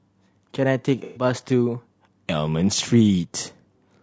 can I take bus to Almond Street